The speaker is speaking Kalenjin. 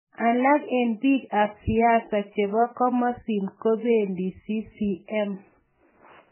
Alek en pik ap siasa chepo komosin kopeni ccm